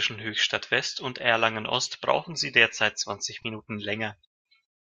Höchstadt-West und Erlangen-Ost brauchen Sie derzeit zwanzig Minuten länger.